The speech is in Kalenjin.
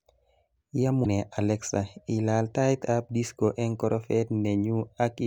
yamunee Alexa ilal tait ab disco eng korofat nenyu ak